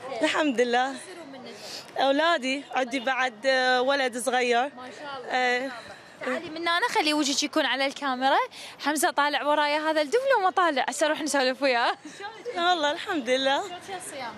الحمد لله اولادي عندي بعد آه، ولد صغير ما شاء الله آه، تعالي من هنا خلي وجهك يكون على الكاميرا حمزه طالع ورايا هذا الدبل وما طالع هسه نروح نسولف وياه والله الحمد لله